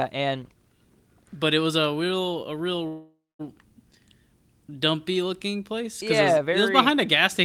and but it was a real a real dumpy looking place. Yeah, it was, very. It was behind a gas